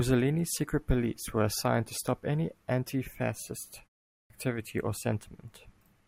Mussolini's secret police were assigned to stop any anti-Fascist activity or sentiment.